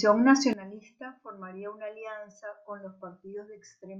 nacionalista formaría una alianza con los partidos de extrema